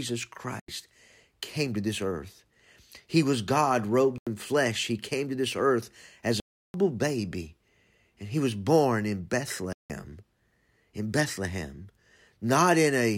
Christ came to this earth. He was God robed in flesh. He came to this earth as humble baby, and he was born in Bethlehem in Bethlehem, not in a